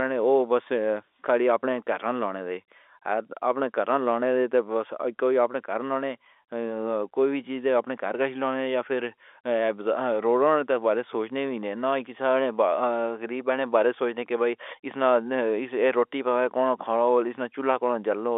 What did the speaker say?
نے او بس کھڑی آپنے گھراں لانݨے دے۔ ہر ہر آپنے گھراں لانݨے دے تے بس، کوئی آپنے گھراں لانݨے کوئی بھی چیز تے آپنے گھر کُچ لانݨے یا پھر، ایب روڑوں تے بارے سوچݨے بھی ن نا کِسّا نے ب غریب نے بارے سوچدے کہ بائی اِس نا ن اِس روٹی پَکواۓ کونا کھاؤ تے اِس نا چُولھا کونا جَلاؤ